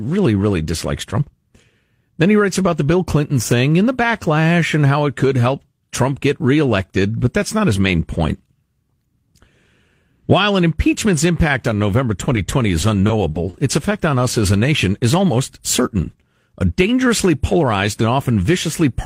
really, really dislikes Trump. Then he writes about the Bill Clinton thing and the backlash and how it could help Trump get reelected, but that's not his main point. While an impeachment's impact on November 2020 is unknowable, its effect on us as a nation is almost certain. A dangerously polarized and often viciously